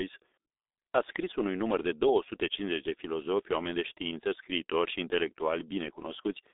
a scris unui număr de 250 de filozofi, oameni de știință, scritori și intelectuali binecunoscuți,